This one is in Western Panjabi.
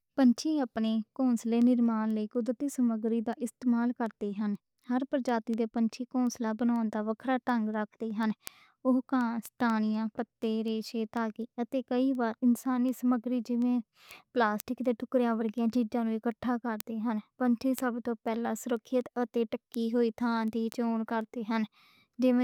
پرندے اپنے گھونسلے بنانے قدرتی سامگری دا استعمال کردے ہے۔ ہر پرجاتی دے پرندے گھونسلہ بنان دا وکھرا طریقہ رکھدے ہے۔ اوہ اکثر پتے، ریشے، انسانی سامگری نال پلاسٹک دے ٹکڑے ورگیاں چیزاں نوں اکٹھا کر دے ہے۔ پہلے تے پرندے لچکدار، خشک اتے تھکّی ہوئیاں ٹہنیاں چُن دے ہے۔ جی میں